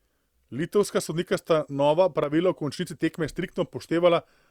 Litovska sodnika sta nova pravila v končnici tekme striktno upoštevala,